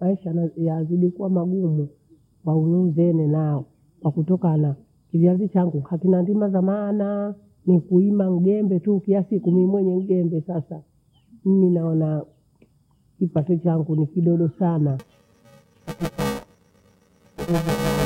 maisha na- yanazidi kuwa magumu, magumu tene raha. Kwakutoka hala kua njichangu khakula ndima za maana ni kulima umembe tuu kiyasiku vemenye mdenge sasa. Mimi naona kipato changu ni kidodo sana ukikaa ngozi ya